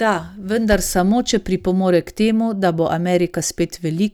Da, vendar samo, če pripomore k temu, da bo Amerika spet velika